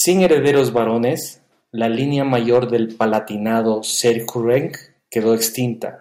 Sin herederos varones, la línea mayor del Palatinado-Zweibrücken quedó extinta.